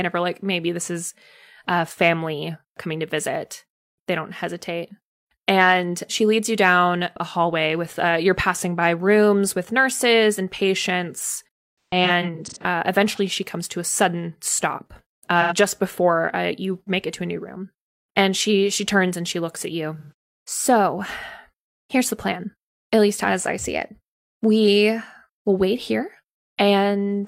of are like, maybe this is a family coming to visit. They don't hesitate. And she leads you down a hallway with, uh, you're passing by rooms with nurses and patients. And uh, eventually she comes to a sudden stop uh, just before uh, you make it to a new room. And she she turns and she looks at you. So, here's the plan at least as I see it. We will wait here, and